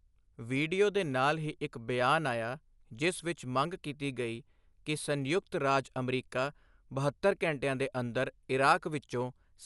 video ਦੇ ਨਾਲ ਹੀ ਇੱਕ ਬਿਆਨ ਆਇਆ ਜਿਸ ਵਿੱਚ ਮੰਗ ਕੀਤੀ ਗਈ ਕਿ ਸੰਯੁਕਤ ਰਾਜ ਅਮਰੀਕਾ ਬਹੱਤਰ ਘੰਟਿਆਂ ਦੇ ਅੰਦਰ ਇਰਾਕ ਵਿੱਚੋਂ